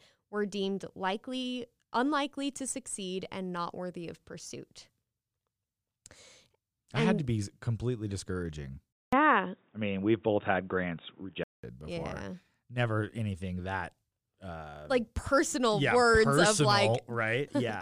were deemed likely unlikely to succeed and not worthy of pursuit. I had to be completely discouraging. Yeah. I mean, we've both had grants rejected before. Yeah. Never anything that uh, like personal yeah, words personal, of like right yeah